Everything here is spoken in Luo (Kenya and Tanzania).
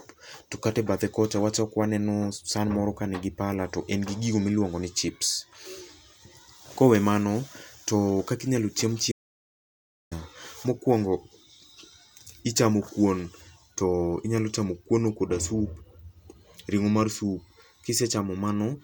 To kata ebathe kocha wachalko waneno san moro kanigi pala to en gi gigo miluongo ni chips. Kowe mago to kaka inyalo cham chiemono Mokuongo ichamo kuon to inyalo chamo kuon no koda sup, ring'o mar sup